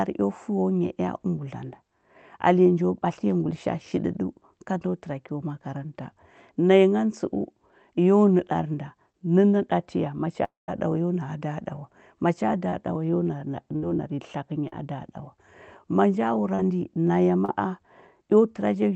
ɗar eo fəu nya ea əmbudla nda. Alenya njo ɓatliya ngulisha a shiɗəɗəu, ka ndo təra kyo makaranta. Naya ndan tsəu, yo nəɗar nda, nənnə ɗatə ya? Macha ɗa wa, yo na a da ɗa wa. Macha a da ɗa wa yo nar nda yo nar tlaƙənyi a da ɗa wa. Ma nja wurandi, naya ma a, eo təra ja